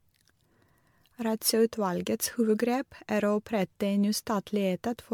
Rattsøutvalgets hovedgrep er å opprette en ny statlig etat